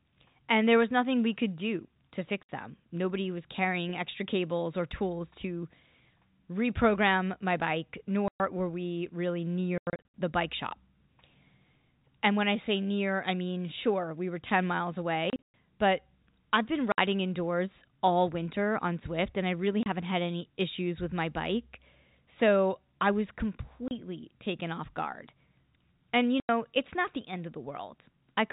and there was nothing we could do to fix them. Nobody was carrying extra cables or tools to reprogram my bike, nor were we really near the bike shop. And when I say near, I mean, sure, we were 10 miles away, but I've been riding indoors all winter on Zwift and I really haven't had any issues with my bike. So I was completely taken off guard. And you know, it's not the end of the world. I